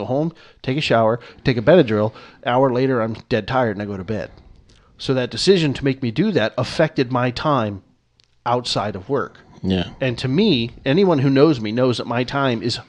home, take a shower, take a Benadryl. Hour later, I'm dead tired and I go to bed. So that decision to make me do that affected my time outside of work. Yeah. And to me, anyone who knows me knows that my time is